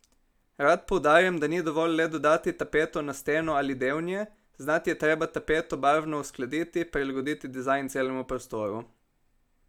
Rad poudarjam, da ni dovolj le dodati tapeto na steno ali del nje, znati je treba tapeto barvno uskladiti, prilagoditi dizajn celemu prostoru.